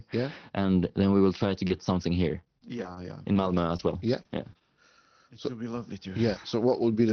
Yeah. And then we will try to get something here. Yeah, yeah. In Malmo as well. Yeah. Yeah. It so, would be lovely too. Yeah. So what would be the